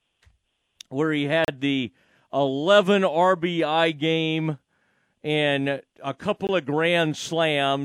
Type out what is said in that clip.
where he had the 11 RBI game and a couple of grand slams.